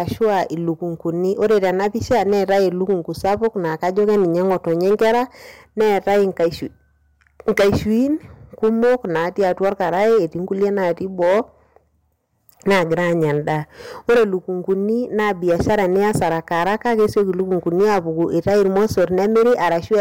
ashuaa ilukunguni , ore tena pisha neetae elukungu sapuk naa kajo keninye ngotonye nkera neetae nkashuin kumok natii atua orkarae, etii nkulie natii boo nagira anya endaa . Ore lukunguni naa biashara nias haraka haraka kesioki ilukunguni apuku, itayu irmosor nemir, ashu